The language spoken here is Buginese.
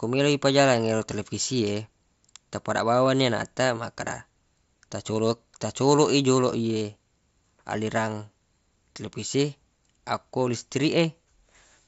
melo le pajalang ero telepisi e tapadang bawanni anaq taq makkada tacoloq- tacoloq i joloq ye alirang telepisi e akko listrik e